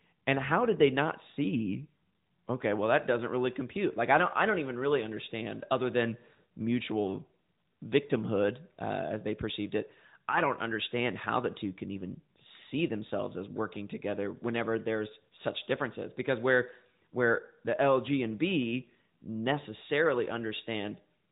And how did they not see okay, well that doesn't really compute. Like I don't I don't even really understand other than mutual victimhood, uh, as they perceived it. I don't understand how the two can even see themselves as working together whenever there's such differences. Because where where the LG and B necessarily understand